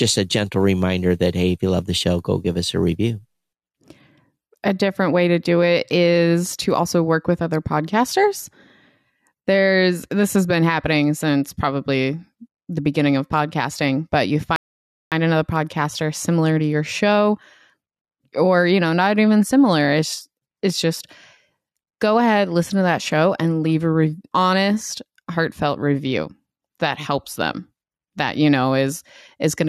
Just a gentle reminder that, hey, if you love the show, go give us a review. A different way to do it is to also work with other podcasters. There's this has been happening since probably the beginning of podcasting, but you find another podcaster similar to your show or, you know, not even similar. It's it's just go ahead, listen to that show and leave a re- honest, heartfelt review that helps them that you know is is going